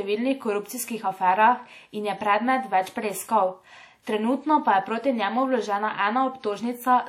številnih korupcijskih aferah in je predmet več preiskav, trenutno pa je proti njemu vložena ena obtožnica